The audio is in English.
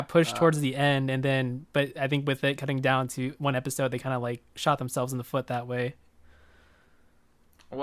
pushed uh. towards the end, and then but I think with it cutting down to one episode, they kind of like shot themselves in the foot that way.